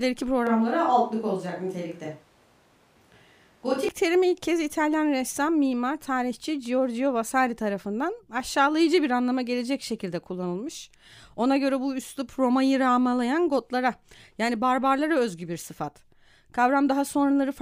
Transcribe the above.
ileriki programlara altlık olacak nitelikte. Gotik terimi ilk kez İtalyan ressam, mimar, tarihçi Giorgio Vasari tarafından aşağılayıcı bir anlama gelecek şekilde kullanılmış. Ona göre bu üslup Roma'yı ramalayan Gotlara yani barbarlara özgü bir sıfat. Kavram daha sonraları